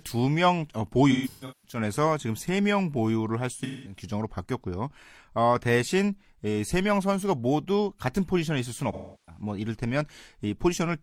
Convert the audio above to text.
두명 어, 보유 두 명 출전해서 지금 세 명 보유를 할 수 규정으로 바뀌었고요. 어, 대신 세 명 선수가 모두 같은 포지션에 있을 수는 뭐 이를테면 이 포지션을